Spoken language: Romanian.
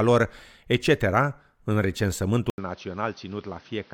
lor, etc., în recensământul național ținut la fiecare